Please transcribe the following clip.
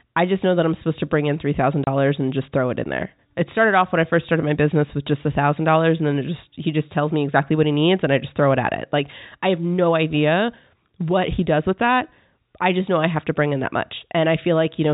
i just know that i'm supposed to bring in $3000 and just throw it in there it started off when i first started my business with just $1000 and then it just he just tells me exactly what he needs and i just throw it at it like i have no idea what he does with that I just know I have to bring in that much. And I feel like, you know,